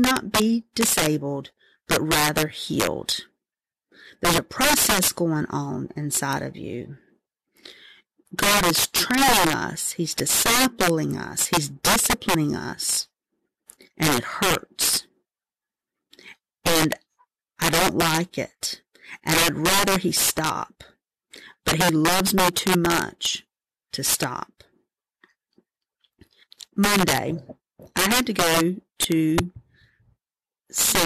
not be disabled, but rather healed. There's a process going on inside of you. God is training us, He's discipling us, He's disciplining us, and it hurts. And I don't like it, and I'd rather He stop, but He loves me too much to stop. Monday, I had to go to